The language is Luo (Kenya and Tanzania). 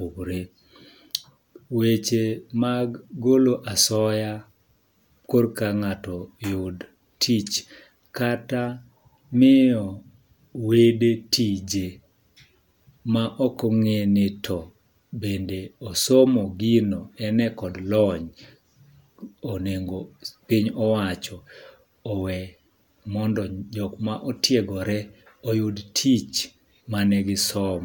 opogore. Weche mag golo asoya korka ng'ato oyud tich kata miyo wede tije ma ok ong'eni to bende osomo gino ene kod lony onengo piny owacho owe mondo jok ma otiegore oyud tich mane gi somo.